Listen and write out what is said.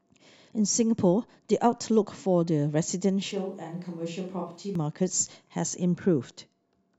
in Singapore the outlook for the residential and commercial property markets has improved